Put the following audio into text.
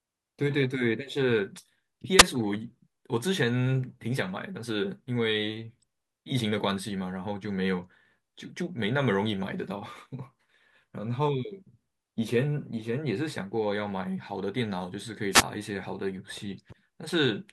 对对对，但是 PS 五我之前挺想买，但是因为疫情的关系嘛，然后就没有，就就没那么容易买得到。然后以前以前也是想过要买好的电脑，就是可以打一些好的游戏，但是